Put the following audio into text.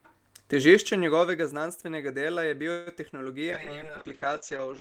Težišče njegovega znanstvenega dela je biotehnologija in njena aplikacija v